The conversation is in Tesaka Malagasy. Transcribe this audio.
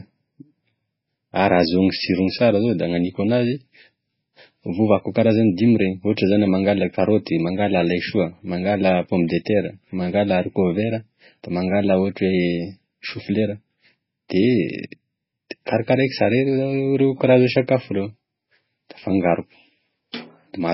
ary hahazoany sirony sara zao, da gnaniko enazy, ovaovako e karazany dimy regny, ohatra zany ah mangala karoty, mangala laisoa, mangala pomme de tera, mangala harikô vera, da mangala ohatra hoe soafilera, de de karakaraiko tsara ireo karaza sakafo ireo, da hafangaroko da mahazo